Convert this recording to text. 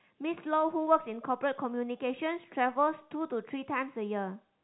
Miss Low who works in corporate communications travels two to three times a year